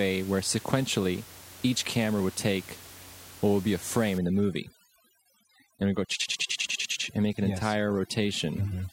way where sequentially each camera would take what would be a frame in the movie. And we go and make an yes. entire rotation. Mm-hmm.